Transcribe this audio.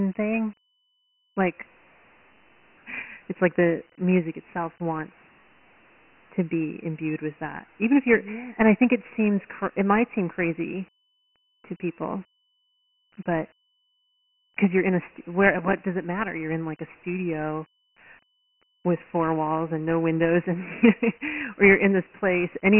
thing. Like it's like the music itself wants to be imbued with that. Even if you're yeah. and I think it seems it might seem crazy to people, but because you're in a st- where what does it matter? You're in like a studio with four walls and no windows and you know, or you're in this place